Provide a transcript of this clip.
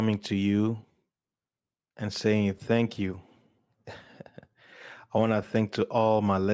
coming to you and saying thank you. I want to thank to all my